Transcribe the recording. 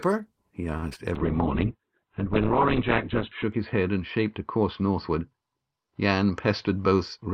skipper? he asked every morning, and when Roaring Jack just shook his head and shaped a course northward, Jan pestered both Red